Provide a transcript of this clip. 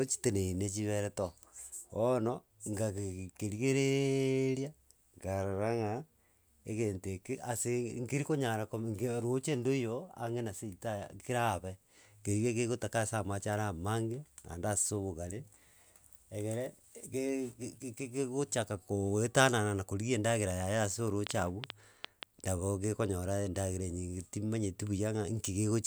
chiteneine chiberete oo bono, nkagegi keri kereeeeeria, nkarora ng'a egento eke ase nkeri nkoyara kom nge roche ndoiyo ang'e na seito a kerabe, kegio kegotaka ase amache are amange naende ase obogare, egere ge gege kegochaka gooetanana na korigia endagera yaye ase oroche abwo, nabo gekonyora endagera enyinge timanyeti buya ng'a nki kegochia